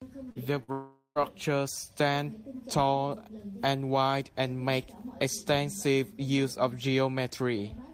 The brick structures stand tall and wide, and make extensive use of geometry.